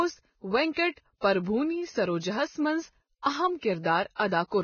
اوس وینکٹ پربھوٕنۍ سروجاہَس منٛز اَہَم کِردار ادا